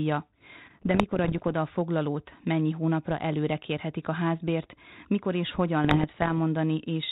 díja. De mikor adjuk oda a foglalót, mennyi hónapra előre kérhetik a házbért, mikor és hogyan lehet felmondani, és